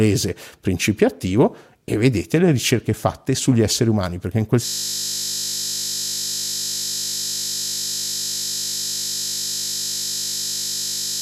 inglese principio attivo e vedete le ricerche fatte sugli esseri umani, perché in quel